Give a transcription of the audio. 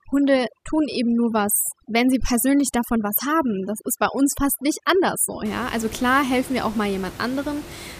Hunde tun eben nur was, wenn sie persönlich davon was haben. Das ist bei uns fast nicht anders so, ja. Also klar helfen wir auch mal jemand anderem,